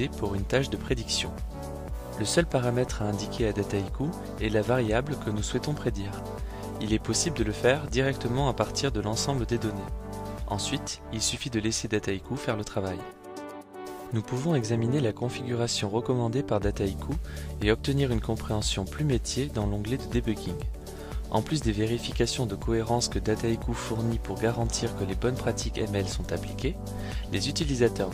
pour une tâche de prédiction. Le seul paramètre à indiquer à Dataiku est la variable que nous souhaitons prédire. Il est possible de le faire directement à partir de l'ensemble des données. Ensuite, il suffit de laisser Dataiku faire le travail. Nous pouvons examiner la configuration recommandée par Dataiku et obtenir une compréhension plus métier dans l'onglet de Debugging. En plus des vérifications de cohérence que Dataiku fournit pour garantir que les bonnes pratiques ML sont appliquées, les utilisateurs